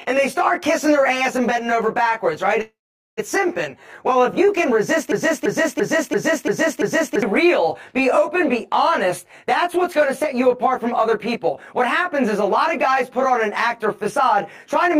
and they start kissing their ass and bending over backwards, right? It's simping. Well, if you can resist the real, be open, be honest, that's what's going to set you apart from other people. What happens is a lot of guys put on an act or facade trying to